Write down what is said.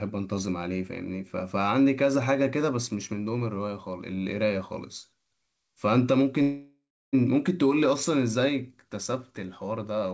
وبحب انتظم عليه فاهمني ف... فعندي كذا حاجه كده بس مش من دوم الروايه خالص القرايه خالص فانت ممكن ممكن تقول لي اصلا ازاي اكتسبت الحوار ده او